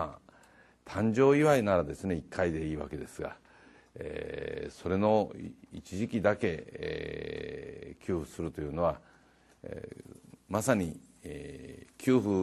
あ誕生祝いならですね1回でいいわけですがえー、それの一時期だけ、えー、給付するというのは、えー、まさに、えー、給